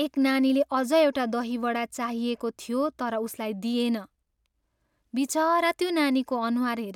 एक नानीले अझ एउटा दही वडा चाहिरहेको थियो तर उसलाई दिइएन। बिचरा त्यो नानीको अनुहार